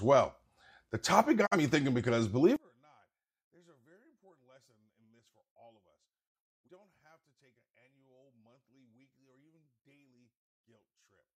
well. The topic got me thinking because, believe it or not, there's a very important lesson in this for all of us. We don't have to take an annual, monthly, weekly, or even daily guilt trip.